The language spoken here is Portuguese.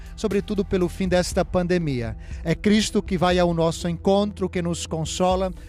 sobretudo pelo fim desta pandemia. É Cristo que vai ao nosso encontro, que nos consola,